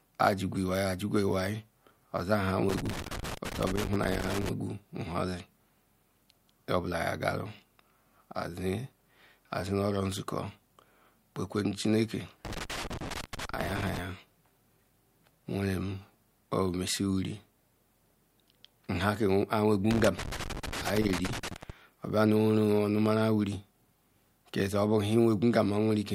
aji iwai Ajigho iwai ozinha a wegwu o bu ihuneya nha nwegwu nye obala yagaru aze oro msiko kpekwenu chinke ayahaya Awerum o me sie wiri nhake a wegwa ngam ayeri obwa nu oweni onu mama wiri a wigwu ngam nha awereke